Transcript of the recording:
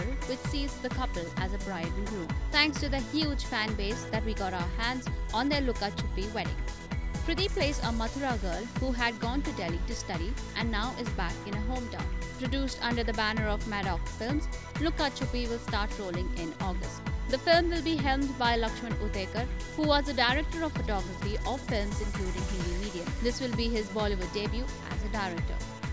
which sees the couple as a bride and groom, thanks to the huge fan base that we got our hands on their Luka Chuppi wedding. Kriti plays a Mathura girl who had gone to Delhi to study and now is back in her hometown. Produced under the banner of Maddock Films, Luka Chuppi will start rolling in August. The film will be helmed by Lakshman Utekar, who was the director of photography of films including Hindi Medium. This will be his Bollywood debut as a director.